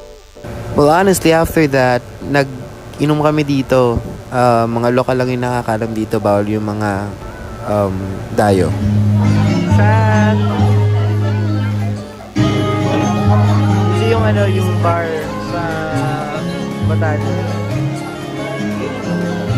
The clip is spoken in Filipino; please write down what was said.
Well, honestly, after that, nag-inom kami dito. Uh, mga lokal lang yung nakakalam dito. Bawal yung mga um, dayo. Sad! Ito yung ano, yung bar sa Batanes.